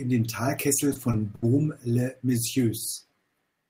in den Talkessel von Baume-les-Messieurs.